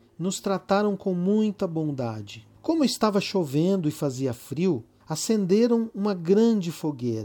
nos trataram com muita bondade. Como estava chovendo e fazia frio, acenderam uma grande fogueira.